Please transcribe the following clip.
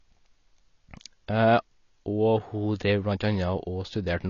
Og hun dreiv blant anna og studerte